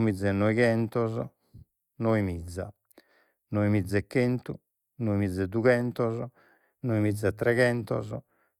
e noighentos noemiza noemiza e chentu noemiza e dughentos noemiza e treghentos